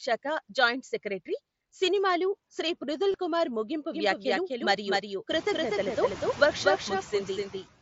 శాఖ joint secretary, సినిమాలు, శ్రీ పృథుల్ కుమార్ ముగింపు వ్యాఖ్యలు మరియు కృతజ్ఞతలతో వర్క్షాప్ ముగిసింది.